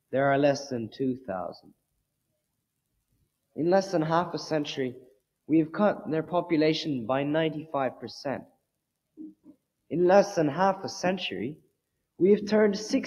there are less than 2,000. In less than half a century, we have cut their population by 95 percent. In less than half a century, we have turned 60